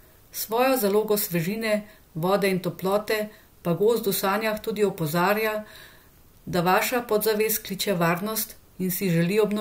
S svojo zalogo svežine, vode in toplote pa gozd v sanjah tudi opozarja, da vaša podzavest kliče varnost in si želi